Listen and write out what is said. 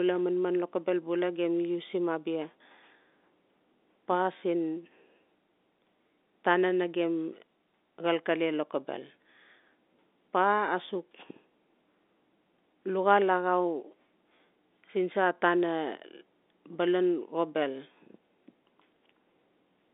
bula manman lo kobel bula gem usim abia a siin tana nagem xalkale lokobel pa asuk luxaal axau siin sa atana xobel